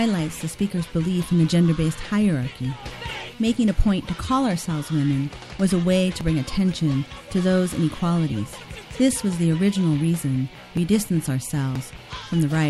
highlights the speaker's belief in the gender based hierarchy. Making a point to call ourselves women was a way to bring attention to those inequalities. This was the original reason we distance ourselves from the Riot